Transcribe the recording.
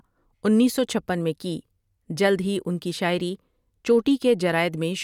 انیس سو چھپن میں کی جلد ہی ان کی شاعری چوٹی کے جرائد میں